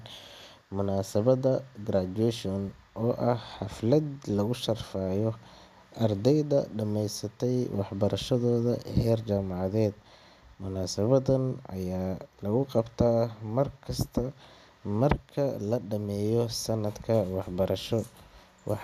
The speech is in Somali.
munaasabadda graduation-ka, oo ah xaflad lagu sharfayo ardayda dhamaysatay waxbarashadooda heer jaamacadeed. Munaasabaddan ayaa lagu qabtaa mar kasta oo la dhammeeyo sanad-waxbarasheed,